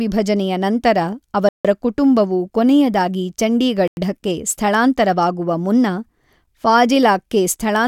ವಿಭಜನೆಯ ನಂತರ ಅವರ ಕುಟುಂಬವು ಕೊನೆಯದಾಗಿ ಚಂಡೀಗಢಕ್ಕೆ ಸ್ಥಳಾಂತರವಾಗುವ ಮುನ್ನ ಫಾಜಿಲಾಕ್ಕೆ